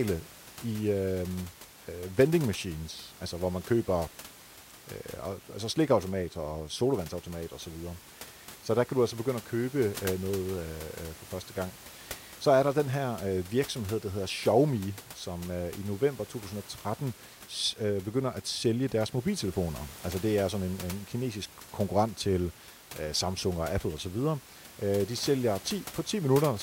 i øh, øh, vending machines, altså hvor man køber øh, altså slikautomat og sodavandsautomat osv. Så, så der kan du altså begynde at købe øh, noget øh, øh, for første gang. Så er der den her øh, virksomhed, der hedder Xiaomi, som øh, i november 2013 øh, begynder at sælge deres mobiltelefoner. Altså det er sådan en, en kinesisk konkurrent til øh, Samsung og Apple osv. Øh, de sælger 10, på 10 minutter